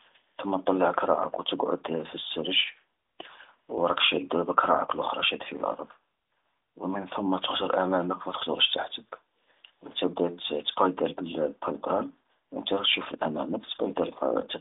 ثم تطلع كراعك وتقعد في السرج، وراك شادها بكراعك لخرا شاد في لارض. ومن ثم تخزر أمامك متخزرش تحتك، وتبدا ت-تبيدل بالبايدال، ونتا راك تشوف أمامك، تبايدل